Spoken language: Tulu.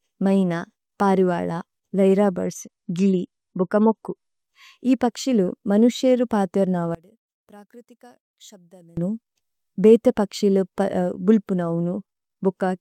മൈന, പരിവല, ലൈരബര്സ്, ഗിലി, ബുകമോക്കു। ഇ പക്സിലു മനുശേഇരു പാതേഅര്നവദു പ്രക്രിതിക ശബ്ദമേനു, ബേതേപക്സിലു ബുല്പുനൌനു, ബുക